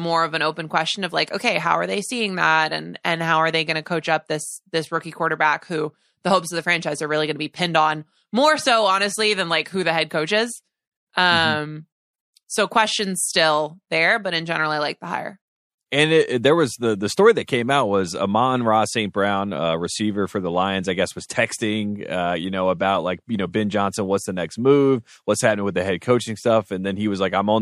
more of an open question of like okay how are they seeing that and and how are they going to coach up this this rookie quarterback who the hopes of the franchise are really going to be pinned on more so honestly than like who the head coach is mm-hmm. um mm-hmm. so questions still there but in general i like the hire and it, there was the the story that came out was Amon-Ra St. Brown, uh, receiver for the Lions, I guess, was texting, uh, you know, about like you know Ben Johnson, what's the next move, what's happening with the head coaching stuff, and then he was like, I'm on